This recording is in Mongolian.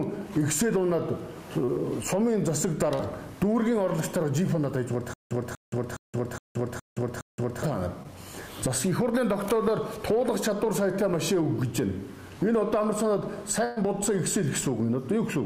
ихсэл унаад э, сумын засаг дарга дүүргийн орлогч дараа жип унаад ажгаар та нар. Зас их хурлын тогтоолоор туулах чадвар сайтай машин өг гэж байна. Энэ одоо амар санаад сайхан будсан ихсэл гэсэн үг юм. Одоо юу гэсэн үг